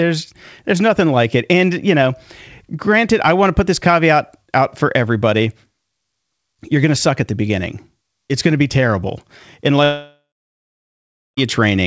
There's there's nothing like it. And, you know, granted, I want to put this caveat out for everybody. You're going to suck at the beginning it's going to be terrible unless training.